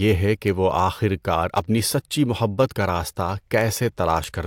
یہ ہے کہ وہ آخر کار اپنی سچی محبت کا راستہ کیسے تلاش